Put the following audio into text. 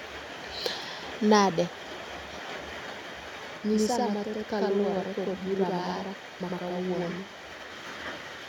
Nade? Nyisa mathoth kaluwore kod bura mara ma kawuono